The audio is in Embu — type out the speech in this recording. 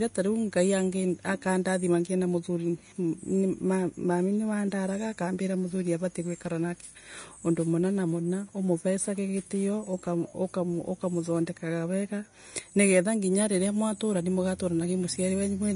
iria ta riu Ngai akandathima ngie na muthuri, mami niwandaraga akambira muthuri uvatie gwikara nako undu munana muria, umuvesage gitio; uka muthandekaga woga nigatha nginya mugaturania mugaturani mwina